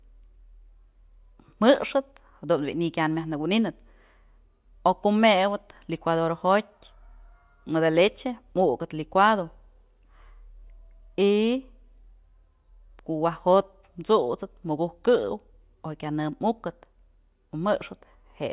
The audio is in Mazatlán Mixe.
jëxëp du'u bi'i ni'iy kyan myaj nëkuninëp o ko'o mëwëp licuadora jotyë mëdë leche mukëp kicuado y ko'o waj jo'ot t'susëp mukuj këw o kyanë mukëp o jëxëp